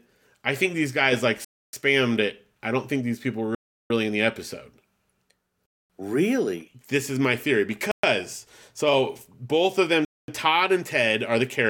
I think these guys like spammed it. I don't think these people were really in the episode. Really? This is my theory because so both of them, Todd and Ted, are the